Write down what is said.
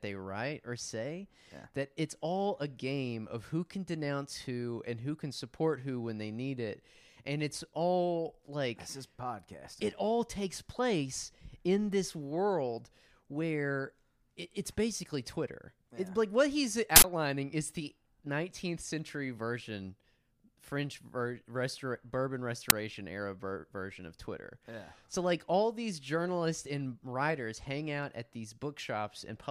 they write or say yeah. that it's all a game of who can denounce who and who can support who when they need it and it's all like this is podcast it all takes place in this world where it, it's basically twitter yeah. it's like what he's outlining is the 19th century version French ver- bourbon restoration era ver- version of Twitter. Yeah. So like all these journalists and writers hang out at these bookshops and